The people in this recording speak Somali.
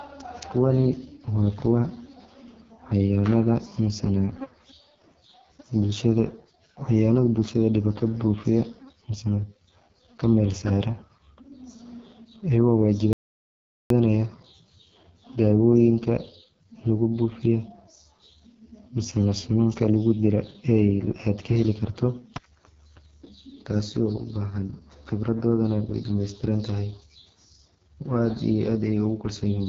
Kuwani waa kuwa cayayanafa misena catayana bulshada diba kabuufiya misena kamel saara ayago wajibadkoda gudanaya, daawoyinka lugu buufiyo misena sununka lugu dila ad kaheli karto taasi oo u bahan qibradoodi na way dhameestirantahay oo aad iyo aad ay ogu kalson yihiin